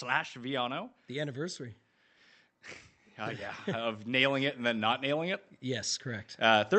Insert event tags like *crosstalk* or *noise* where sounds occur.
slash Viano. The anniversary. uh, *laughs* yeah, of nailing it and then not nailing it. Yes, correct. Uh, Thursday looks